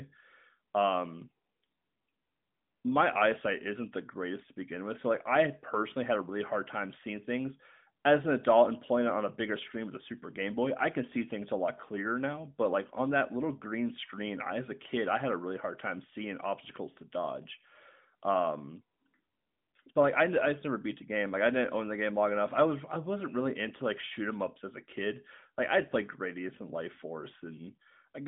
um, my eyesight isn't the greatest to begin with. So like I personally had a really hard time seeing things. As an adult and playing it on a bigger screen with a Super Game Boy, I can see things a lot clearer now. But like on that little green screen, I as a kid, I had a really hard time seeing obstacles to dodge. Um, but like I, I just never beat the game. Like I didn't own the game long enough. I was I wasn't really into like shoot 'em ups as a kid. Like I'd played Gradius and Life Force, and I